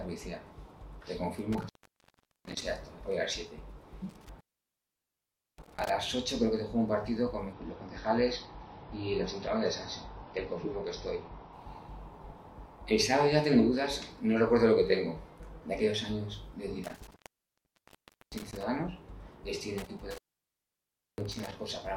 la Policía. Te confirmo ese acto, hoy a las 7. las 8 creo que te juego un partido con los concejales y los entrenadores de Sanse. Te confirmo que estoy. El sábado ya tengo dudas, no recuerdo lo que tengo de aquellos años de vida, Ciudadanos, estoy en cosas para